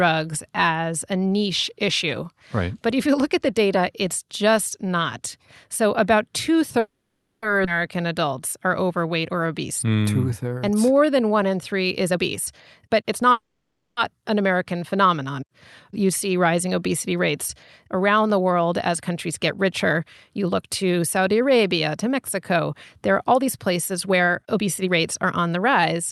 drugs as a niche issue. Right. But if you look at the data, it's just not. So about two thirds American adults are overweight or obese. Mm. Two thirds. And more than one in three is obese. But it's not an American phenomenon. You see rising obesity rates around the world as countries get richer. You look to Saudi Arabia, to Mexico. There are all these places where obesity rates are on the rise.